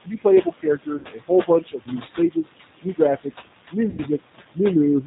new playable characters, a whole bunch of new stages, new graphics, new music, new moves,